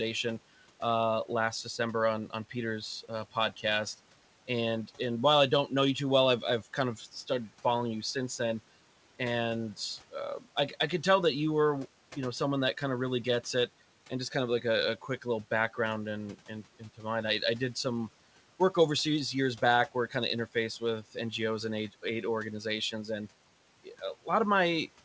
Foundation uh, last December on on Peter's uh, podcast. And and while I don't know you too well, I've I've kind of started following you since then, and uh, I I could tell that you were you know someone that kind of really gets it. And just kind of like a, a quick little background and in, in, into mine. I, I did some work overseas years back where it kind of interfaced with NGOs and aid, aid organizations and a lot of my